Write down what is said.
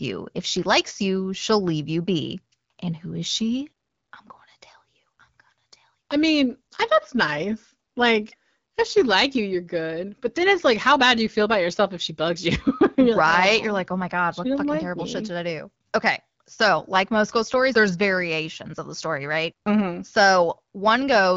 you. If she likes you, she'll leave you be. And who is she? I'm going to tell you. I'm going to tell you. I mean, that's nice. Like, if she like you, you're good. But then it's like, how bad do you feel about yourself if she bugs you? you're right? Like, oh, you're like, oh my God, what fucking like terrible me. shit did I do? Okay. So, like most ghost stories, there's variations of the story, right? Mm-hmm. So, one goes